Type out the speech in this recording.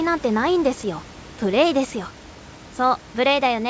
なんてないんですよプレイですよそうプレイだよ